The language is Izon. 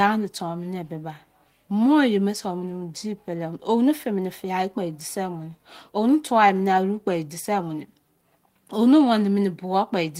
omo ton mini be ba mọ eye mose ọmo di pele mini. onu fị mịnị fiyai kpo e disẹs munu onu tuai mịnị aru kpọ e disẹẹ mini omu wemi mini buokpọ e